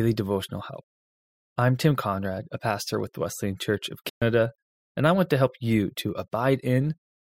devotional help. I'm Tim Conrad, a pastor with the Wesleyan Church of Canada, and I want to help you to abide in